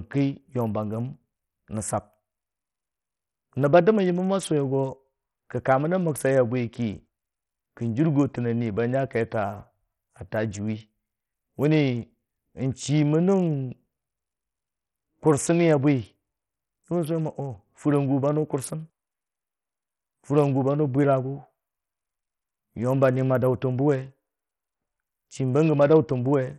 bərki yom bə gəm rə səp nəb bə dəmmən yamməm a suwe go ka ka mən məbsəi ə bwiki ka jurgotən ə ni bə nya kaitə jəə jii yurwe. mənni n'chii mənən kursən ə bwi bən suwe mo oh furi ə gu bə nu kursən, furi a yu bə nu bwirəgu, yom bə niyam bə dəutən buwe, chiibə gəm ə dəutən bə we,